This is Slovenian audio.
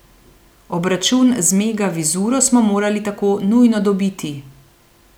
Obračun z Mega Vizuro smo morali tako nujno dobiti.